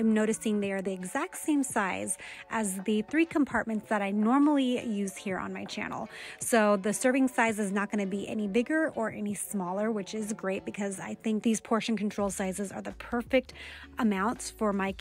noticing they are the exact same size as the three compartments that I normally use here on my channel. So the serving size is not going to be any bigger or any smaller, which is great because I think these portion control sizes are the perfect amounts for my